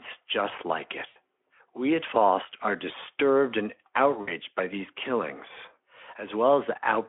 just like it. We at FoST are disturbed and outraged by these killings as well as the outbreak